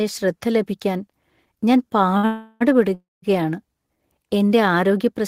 ശ്രദ്ധ ലഭിക്കാൻ ഞാൻ പാടുപെടുകയാണ്, എന്‍റെ ആരോഗ്യപ്രശ്നങ്ങൾ